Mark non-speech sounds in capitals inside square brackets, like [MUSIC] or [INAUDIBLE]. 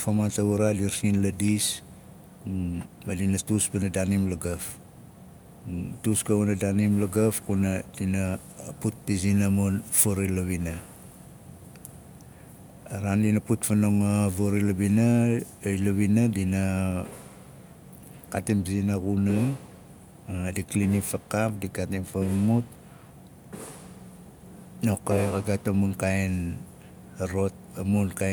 zofamaat a wuraa di rasin la dis [HESITATION] ma dina tus pana daanim lafaf kuna dina a put pizin a mun fur ila wina. A raan dina put fanonga vur ila wina dina kaatim pizin a xuna naadi klinim fakaaf di kaatim fa mumuf [NOISE] oka xa gaat a mun kaain a rot a mun